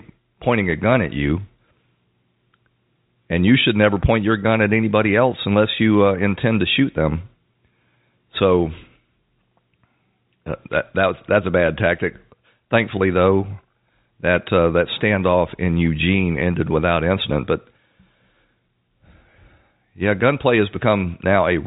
pointing a gun at you. And you should never point your gun at anybody else unless you uh, intend to shoot them. So uh, that, that was, that's a bad tactic. Thankfully, though, that uh, that standoff in Eugene ended without incident. But yeah, gunplay has become now a